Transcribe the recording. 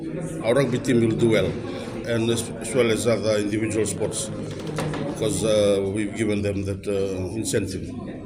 our rugby team will do well, and as, as well as other individual sports because uh, we've given them that uh, incentive.